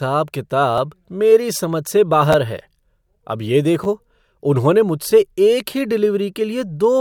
हिसाब किताब मेरी समझ से बाहर है। अब ये देखो, उन्होंने मुझसे एक ही डिलीवरी के लिए दो